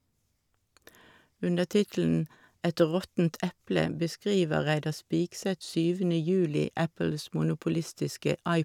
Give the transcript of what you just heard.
Under tittelen "Et råttent eple" beskriver Reidar Spigseth 7. juli Apples monopolistiske